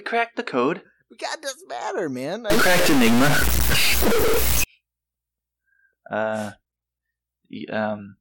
cracked the code. We got this matter, man. I... We cracked Enigma. uh, um,